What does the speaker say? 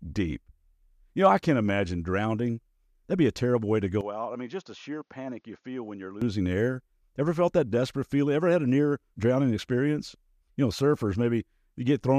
Deep. You know, I can't imagine drowning. That'd be a terrible way to go out. I mean, just the sheer panic you feel when you're losing air. Ever felt that desperate feeling? Ever had a near drowning experience? You know, surfers, maybe you get thrown